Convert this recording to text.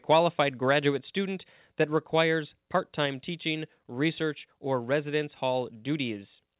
qualified graduate student that requires part time teaching, research, or residence hall duties.